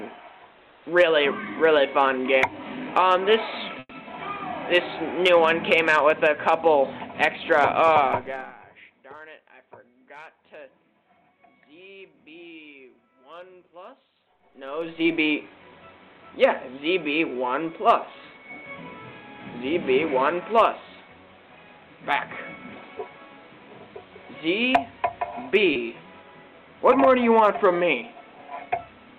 really, really fun game. Um, this this new one came out with a couple extra, oh gosh, darn it, I forgot to, ZB1 Plus? No, ZB, yeah, ZB1 Plus. ZB1 Plus. Back. ZB. What more do you want from me?